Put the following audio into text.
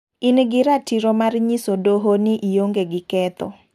In gi ratiro mar nyiso doho ni ionge gi ketho.